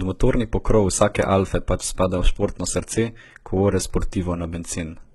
motorni pokrov vsake alfe pač spada športno srce, cuore sportivo na bencin.